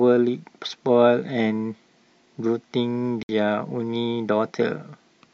overly spoilt and doting their only daughter